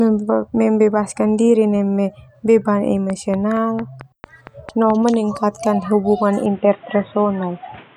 Membe-membebaskan diri neme beban emosional no meningkatan hubungan interpersonal.